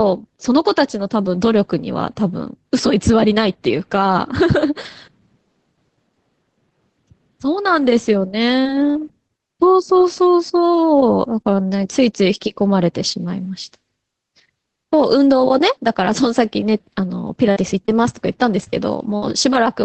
その子たちの多分努力には多分、嘘偽りないっていうか、そうなんですよね。そうそうそうそう。だからね、ついつい引き込まれてしまいました。そう、運動をね、だからその先ね、あの、ピラティス行ってますとか言ったんですけど、もうしばらく